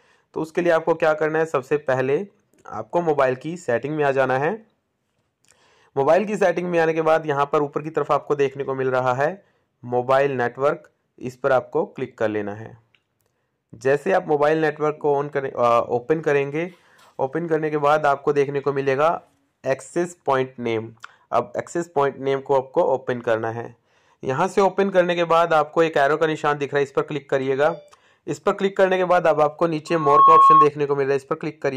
तो उसके लिए आपको क्या करना है सबसे पहले आपको मोबाइल की सेटिंग में आ जाना है मोबाइल की सेटिंग में आने के बाद यहाँ पर ऊपर की तरफ आपको देखने को मिल रहा है मोबाइल नेटवर्क इस पर आपको क्लिक कर लेना है जैसे आप मोबाइल नेटवर्क को ऑन करें ओपन करेंगे ओपन करने के बाद आपको देखने को मिलेगा एक्सेस पॉइंट नेम अब एक्सेस पॉइंट नेम को आपको ओपन करना है यहाँ से ओपन करने के बाद आपको एक एरो का निशान दिख रहा है इस पर क्लिक करिएगा इस पर क्लिक करने के बाद अब आपको नीचे मोर का ऑप्शन देखने को मिल रहा है इस पर क्लिक